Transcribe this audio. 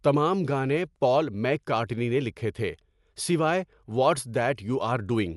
تمام گانے Paul McCartney نے لکھے تھے، سوائے 'what's that you are doing.